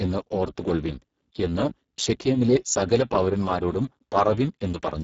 എന്നു ഔർത്തുകൊൾവിൻ എന്നു ശെഖേമിലെ സകല പൗരന്മാരോടും പറവിൻ എന്നു പറഞ്ഞു.